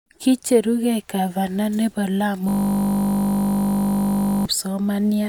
Kicherugei kavana ne bo Lamu kipsomanian.